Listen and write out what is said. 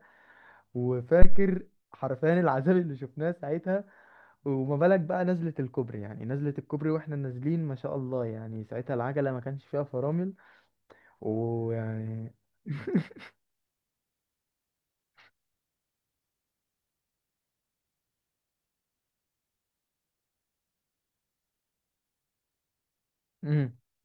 وفاكر حرفيا العذاب اللي شفناه ساعتها وما بالك بقى نزلة الكوبري يعني نزلة الكوبري واحنا نازلين ما شاء الله يعني ساعتها العجلة ما كانش فيها فرامل ويعني مم.